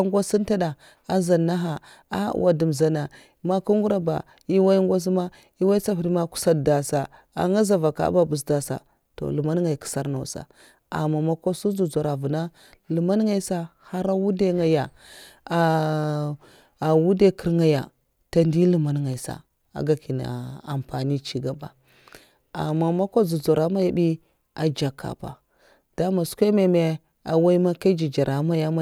ngowts ntè da? Azan nèha a nwa dèm zana, man nkè ngura ba ahn è n' woy ngwoz ma nwoy ntsèval nga nkusat dasa nga za mvaka bi mbizdasa nzlèmbad ngai nkèsar nausa amma man nka nsung ndow dzura vana nzlèmbad ngaisa nhar nwudai ngaya nwudai nkèr ngaya ntè ndè nzlèmbad ngai sa èhn gya nkinnè amfani cigaba ama man nko ndzow dzura ya maya bi n njèk mpa da man skwèmèmè nwoy man nkè dzèdzèra maya